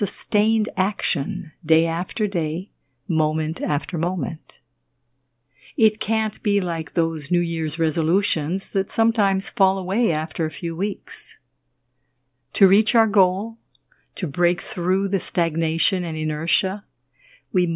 sustained action day after day, moment after moment. It can't be like those New Year's resolutions that sometimes fall away after a few weeks. To reach our goal, to break through the stagnation and inertia, we